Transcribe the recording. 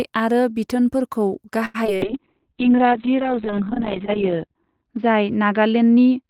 आरो बिथोनफोरखौ गाहायै इंराजि रावजों होनाय जायो, जाय नागालेन्डनि